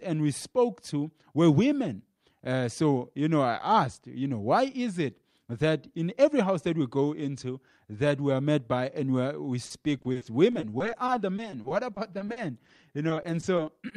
and we spoke to were women. Uh, so, you know, I asked, you know, why is it that in every house that we go into that we are met by and we, are, we speak with women where are the men what about the men you know and so